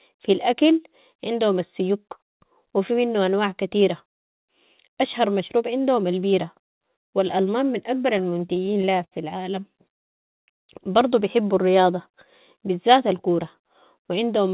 في الأكل عندهم السجوك وفي منو انواع كتيرة، أشهر مشروب عندهم البيرة والالمان من أكبر المنتجين ليها في العالم، برضو بيحبوا الرياضة بالذات الكورة وعندهم